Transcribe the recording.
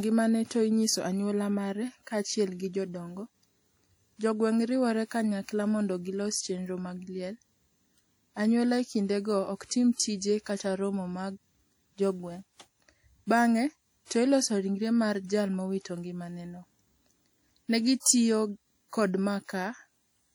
ngimane to ing'iso anyuola mare kaachiel gi jodongo. Jogweng' riwore kanyakla mondo gilos chenro mag liel. Anyuola kindego ok tim tije kata romo mag jogweng'. Bang'e to iloso ringre mar jal mowito ngimaneno. Ne gitiyo kod maka